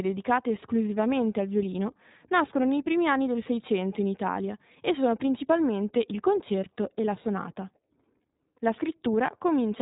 dedicate esclusivamente al violino nascono nei primi anni del Seicento in Italia e sono principalmente il concerto e la sonata. La scrittura comincia